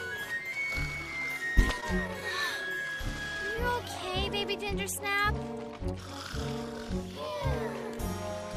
Ginger Snap.